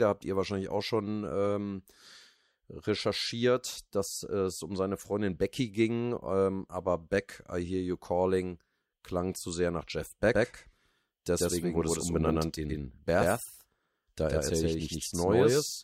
habt ihr wahrscheinlich auch schon ähm, recherchiert, dass es um seine Freundin Becky ging, ähm, aber Beck, I Hear You Calling, klang zu sehr nach Jeff Beck. Deswegen wurde es umbenannt in Beth. Da erzähle ich nichts Neues.